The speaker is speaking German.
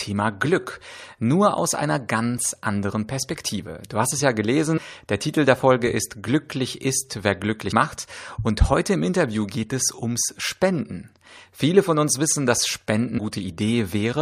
Thema Glück, nur aus einer ganz anderen Perspektive. Du hast es ja gelesen, der Titel der Folge ist Glücklich ist, wer glücklich macht und heute im Interview geht es ums Spenden. Viele von uns wissen, dass Spenden gute Idee wäre,